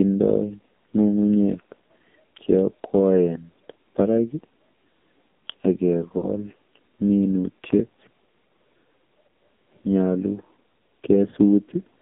kindoi ng'ung'unyek cheakwoen barak akekol minutyet. Nyolu kesut